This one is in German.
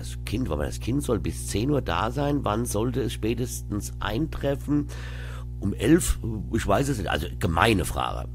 das Kind, weil das Kind soll bis 10 Uhr da sein, wann sollte es spätestens eintreffen? Um 11, ich weiß es nicht. Also, gemeine Frage.